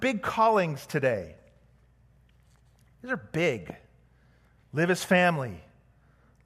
big callings today. These are big. Live as family,